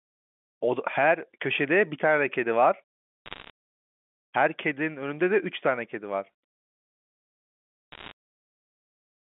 Oda, her köşede bir tane kedi var. Her kedinin önünde de üç tane kedi var.